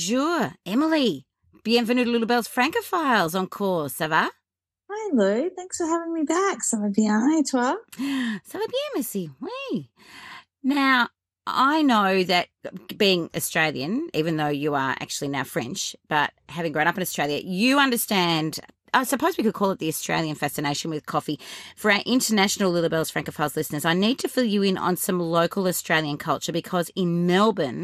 bonjour, Emily. Bienvenue to Little Bell's Francophiles on course, ça va? Hi, Lou. Thanks for having me back. Ça va bien, toi? Ça va bien, merci. Oui. Now, I know that being Australian, even though you are actually now French, but having grown up in Australia, you understand. I suppose we could call it the Australian fascination with coffee. For our international Little Bells Francophiles listeners, I need to fill you in on some local Australian culture because in Melbourne,